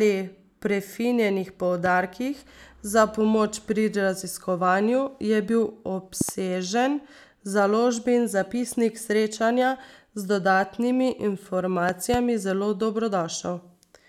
prefinjenih poudarkih, za pomoč pri raziskovanju, je bil obsežen založbin zapisnik srečanja z dodatnimi informacijami zelo dobrodošel.